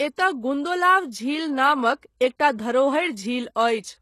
एतय गुन्दोलाव झील नामक एकटा धरोहरि झील अछि।